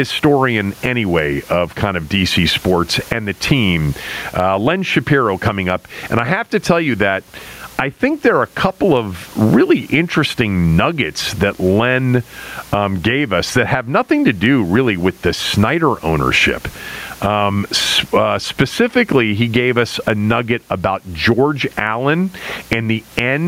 historian anyway of kind of DC sports and the team. Uh, Len Shapiro coming up, and I have to tell you that I think there are a couple of really interesting nuggets that Len. Um, gave us that have nothing to do really with the Snyder ownership. Um, uh, specifically, he gave us a nugget about George Allen and the end